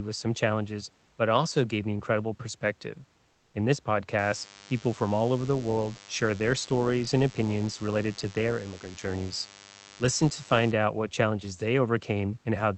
with some challenges, but also gave me incredible perspective. In this podcast, people from all over the world share their stories and opinions related to their immigrant journeys. Listen to find out what challenges they overcame and how